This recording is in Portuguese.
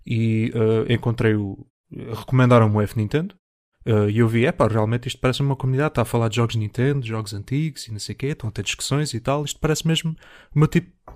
E uh, encontrei o. Recomendaram-me o F Nintendo eh, e eu vi, é pá, realmente isto parece uma comunidade, está a falar de jogos Nintendo, jogos antigos e não sei o quê, estão a ter discussões e tal, isto parece mesmo o meu tipo,